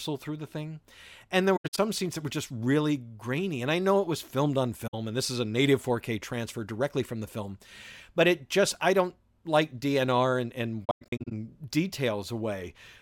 through the thing. And there were some scenes that were just really grainy. And I know it was filmed on film, and this is a native 4K transfer directly from the film, but it just, I don't like DNR and, and wiping details away.